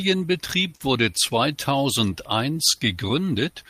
Familienbetrieb wurde zweitausendeins gegründet